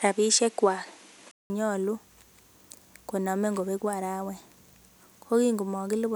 rapisiek kwak chenyolu konome ngobeku arawet ko kin komakiliponji